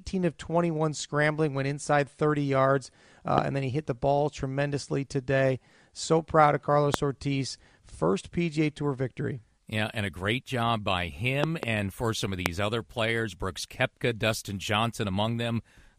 18 of 21 scrambling, went inside 30 yards, uh, and then he hit the ball tremendously today. So proud of Carlos Ortiz. First PGA Tour victory. Yeah, and a great job by him and for some of these other players, Brooks Koepka, Dustin Johnson among them.